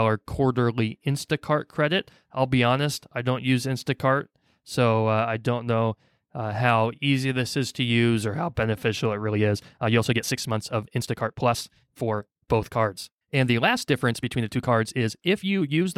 quarterly Instacart credit. I'll be honest, I don't use Instacart, so uh, I don't know uh, how easy this is to use or how beneficial it really is. Uh, you also get six months of Instacart Plus for both cards. And the last difference between the two cards is if you use the